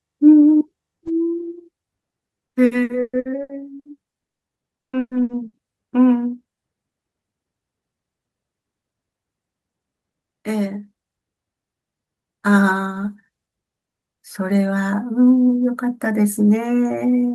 うん。うんへえ。うん。うん。ええ。ああ、それは、うん、よかったですね。